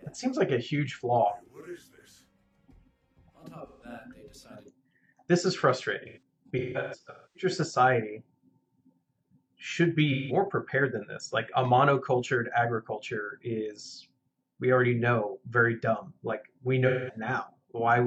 death. That seems like a huge flaw. What is this? On top that, they decided. This is frustrating because a future society should be more prepared than this. Like a monocultured agriculture is, we already know, very dumb. Like we know now. Why